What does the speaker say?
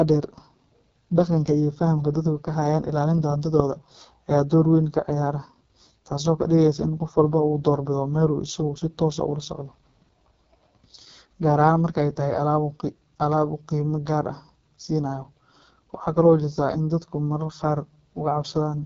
dheer, dhaqanka iyo fahamka dadku ka hayaan ilaalinta hantidooda ayaa door weyn ka ciyaara, taasoo ka dhigaysa in qof walba u doorbido meel uu isagu si toos ah ula socdo, gaar ahaan marka ay tahay alaab uu qiimo gaar ah siinayo. Waxaa kaloo jirta in dadku mararka qaar uga cabsadaan